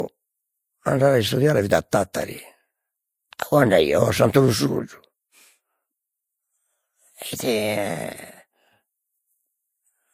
andare a istudiare fit a Tattari, a ue andaio a Santu Lussurgiu, ite